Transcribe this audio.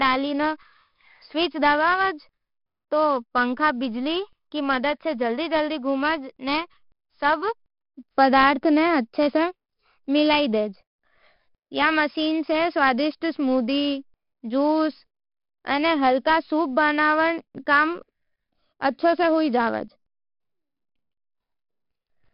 डालके स्विच दबावै हो, तो पंखा बिजली की मदद से जल्दी-जल्दी घूमै है अने सब पदार्थ ने अच्छे से मिलाईडे। ई मशीन सै स्वादिष्ट स्मूदी, जूस अने हल्का सूप बनावण में आसानी हुई जवाज़।